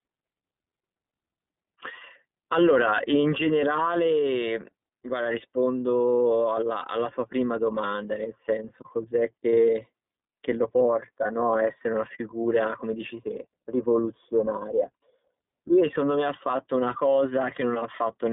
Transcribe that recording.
Allora, in generale, guarda, rispondo alla, alla tua prima domanda, nel senso cos'è che, che lo porta, no, a essere una figura, come dici te, rivoluzionaria. Lui, secondo me, ha fatto una cosa che non ha fatto